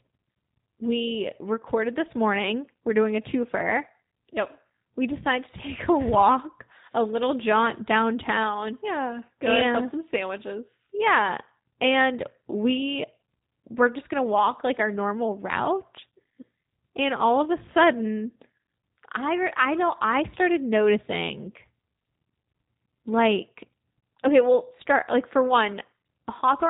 We recorded this morning. We're doing a twofer. Yep. We decide to take a walk, a little jaunt downtown. Yeah. Get ourselves some sandwiches. Yeah. And we we're just going to walk like our normal route. And all of a sudden, I I know I started noticing like okay, well, start like for one, Hawthorne